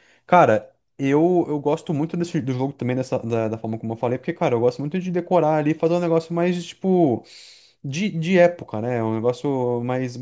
Cara, eu, eu gosto muito desse, do jogo também dessa, da, da forma como eu falei, porque, cara, eu gosto muito de decorar ali, fazer um negócio mais, tipo de, de época, né? É um negócio mais